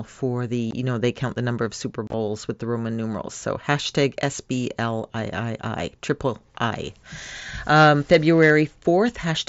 for the, you know, they count the number of Super Bowls with the Roman numerals. So hashtag SBLIII, triple I. Um, February 4th, hashtag